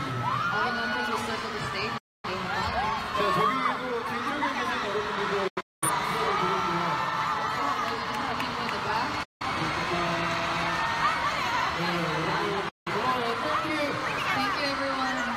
All members will circle the stage say hello. 자, 저기 Please